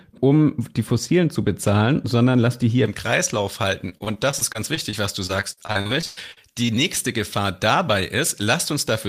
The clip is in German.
um die Fossilen zu bezahlen, sondern lass die hier im Kreislauf halten. Und das ist ganz wichtig, was du sagst, Heinrich. Die nächste Gefahr dabei ist, lasst uns dafür